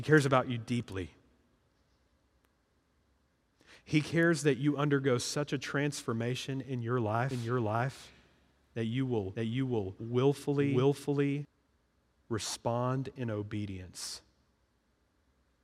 cares about you deeply. He cares that you undergo such a transformation in your life that you will willfully respond in obedience